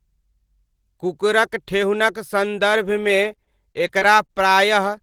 कुकुरक ठेहुनक सन्दर्भमे एकरा प्रायः